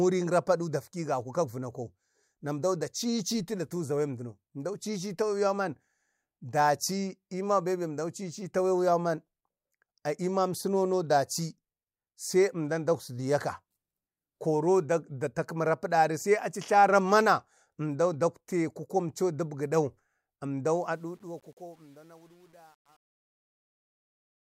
mirik rapuda dafki gaku kak vunakau nam emdau da ciciti da tuza awen duno cicitau yau man daci yiman bembe emdau cicitu awenyun a emamso tu nono daci se emdan dakzidiyaka koro dak dak da takera mari rapidari sae aci jla rammana emdau taktai kukon co dakbudau da duduwa kukau emdanna watwuda emdani daktatai